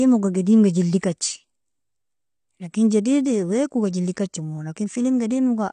uga gedimga jilikach, i lakin jedidi weak uga jilikachimu, lakin film gedim uga